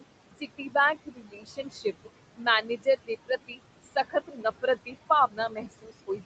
Citibank relationship manager ਦੇ ਪ੍ਰਤੀ ਸਖ਼ਤ ਨਫ਼ਰਤ ਦੀ ਭਾਵਨਾ ਮਹਿਸੂਸ ਹੋਈ